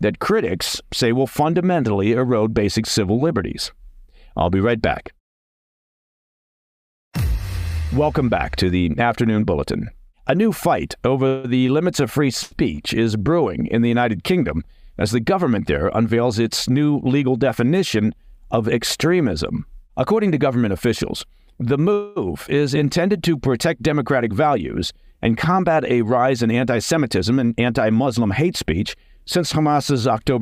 that critics say will fundamentally erode basic civil liberties. I'll be right back. Welcome back to the Afternoon Bulletin. A new fight over the limits of free speech is brewing in the United Kingdom as the government there unveils its new legal definition of extremism. According to government officials, the move is intended to protect democratic values and combat a rise in anti Semitism and anti Muslim hate speech since Hamas's October